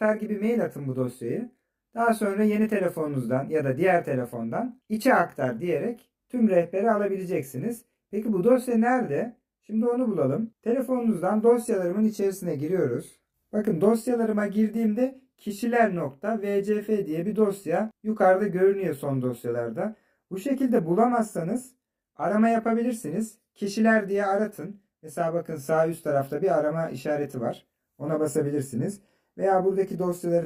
atar gibi mail atın bu dosyayı. Daha sonra yeni telefonunuzdan ya da diğer telefondan içe aktar diyerek tüm rehberi alabileceksiniz. Peki bu dosya nerede? Şimdi onu bulalım. Telefonunuzdan dosyalarımın içerisine giriyoruz. Bakın dosyalarıma girdiğimde kişiler.vcf diye bir dosya yukarıda görünüyor son dosyalarda. Bu şekilde bulamazsanız arama yapabilirsiniz. Kişiler diye aratın. Mesela bakın sağ üst tarafta bir arama işareti var. Ona basabilirsiniz. Veya buradaki dosyaları